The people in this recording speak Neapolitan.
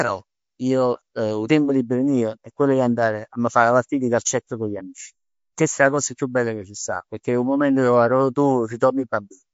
però io 'o tiempo libero mio è quello di andare 'a m' fà 'na partit 'e calcetto con gli amici. Chest è 'a cosa chiù bella ca c' sta, pecchè è 'o momento arò tu ritorni bambino.